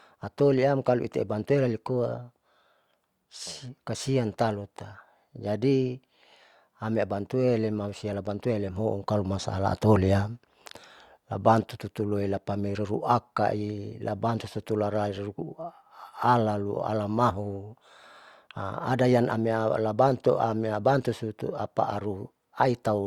ataoliam kaloitae bantuelalikoa sikasian talu jadi amiabantuela limangkali sialabantuela hamhoun kalo masaala ataoliam abantu tutuolila pameriluakai, labantu suturalaliua alalu alamahu adayang aniamia alabantu amlebantu sutuapa aru aitam